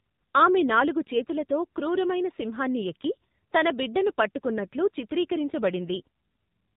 ఆమె నాలుగు చేతులతో క్రూరమైన సింహాన్ని ఎక్కి, తన బిడ్డను పట్టుకున్నట్లు చిత్రీకరించబడింది.